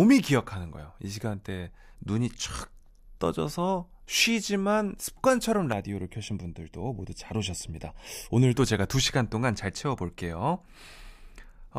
몸이 기억하는 거예요. 이 시간대 눈이 촥 떠져서 쉬지만 습관처럼 라디오를 켜신 분들도 모두 잘 오셨습니다. 오늘도 제가 2시간 동안 잘 채워볼게요.